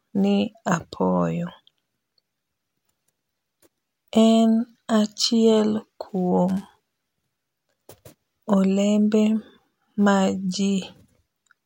ni apoyo. En achiel kuom olembe ma ji